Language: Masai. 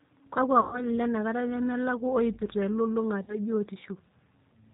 kakua ilenakata nemelakua oipirta elulung'ata ebiotisho